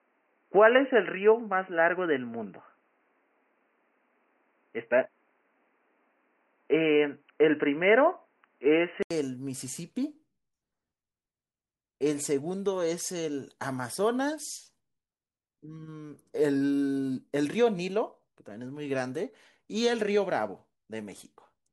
¿cuál es el río más largo del mundo? Está, em, el primero es el Mississippi. El segundo es el Amazonas, mm, el, el río Nilo, que también es muy grande, y el río Bravo de México.